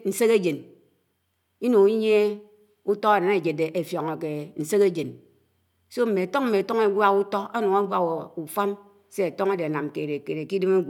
ṉsékéjeb, mm̱e tọ́ṉ, mm̱é átoṉ éwiák úto ànun eẃiak, ufoṉ se átoṉ ade ánám kéd kéd ḱi Ide̱m ágwo̱.